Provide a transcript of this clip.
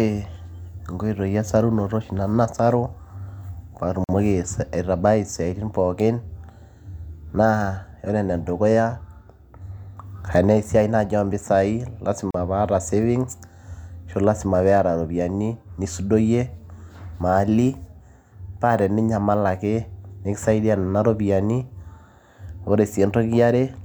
inkoitoi esarunoto oshi nanu nasaru paatumoki aitabai isiatin pookin naa ore enedukuya tenaa esiai naaji oompisai lasima paata savings ashu lasima peeta iropiyiani nisudoyie maali paa teninyamal ake nikisaidia nena ropiyiani ore sii entoki iare